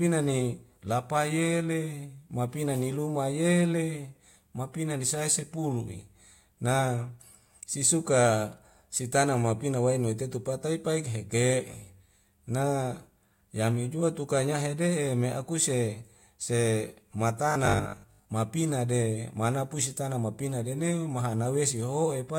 ni lapai yele mapina ni luma yele mapina ne sai sepulu'i na sisuka sitana mapina nuwei tetu pataik pai he ke'e na yamijua tukanyahede'e me akuse se matana mapina de manapusi tana mapina nadeu mahanewesi' hoho epa